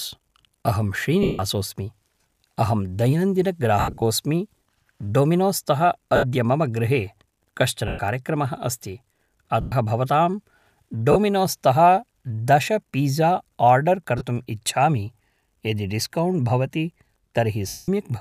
अहं श्रीनिवासोऽस्मि अहं दैनन्दिनग्राहकोऽस्मि डामिनोस्तः अद्य मम गृहे कश्चन कार्यक्रमः अस्ति अतः भवतां डामिनोस्तः दश पीज़ा आर्डर्‌ कर्तुम् इच्छामि यदि डिस्कौण्ट् भवति तर्हि सम्यक्